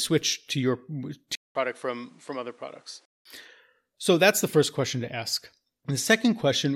switch to your to your product from from other products. So that's the first question to ask. And the second question